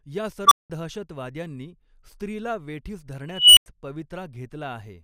या सर्व दहशतवाद्यांनी स्त्रिला वेठीस धरण्याचाच पवित्रा घेतला आहे.